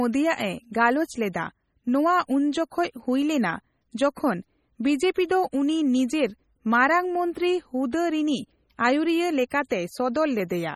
ᱢᱳᱫᱤ ᱟᱜ ᱮ ᱜᱟᱞᱚᱪ ᱞᱮᱫᱟ ᱱᱚᱣᱟ ᱩᱱᱡᱚᱠᱷᱚᱱ ᱦᱩᱭ ᱞᱮᱱᱟ ᱡᱚᱠᱷᱚᱱ ᱵᱤᱡᱮᱯᱤ ᱫᱚ ᱩᱱᱤ ᱱᱤᱡᱮᱨ ᱢᱟᱨᱟᱝᱢᱚᱱᱛᱨᱤ ᱦᱩᱫᱟᱹ ᱨᱤᱱᱤᱡ ᱟᱹᱭᱩᱨᱤᱭᱟ, ᱞᱮᱠᱟ ᱛᱮᱭ ᱥᱚᱫᱚᱨ ᱞᱮᱫᱮᱭᱟ᱾